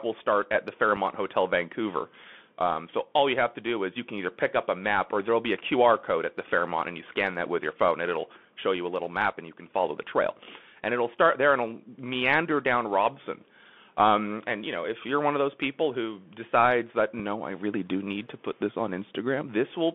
will start at the Fairmont Hotel, Vancouver. Um, so all you have to do is you can either pick up a map or there'll be a QR code at the Fairmont and you scan that with your phone and it'll show you a little map and you can follow the trail. And it'll start there and it'll meander down Robson. Um, and you know, if you're one of those people who decides that no, I really do need to put this on Instagram, this will